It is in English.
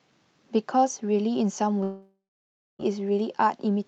because really in some is really art